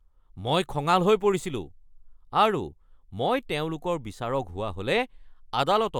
মই খঙাল হৈ পৰিছিলো আৰু মই তেওঁলোকৰ বিচাৰক হোৱা হ'লে